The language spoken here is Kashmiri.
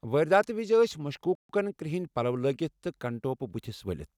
وٲرداتہِ وِزِ ٲسۍ مشكوٗكن کِرٛہِنہِ پَلو لٲگِتھ تہٕ کنٹوپہٕ بُتھس ؤلِتھ